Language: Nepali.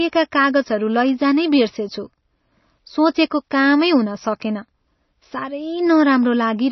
चाहिएका कागजहरू लैजानै बिर्सेछु। सोचेको कामै हुन सकेन। साह्रै नराम्रो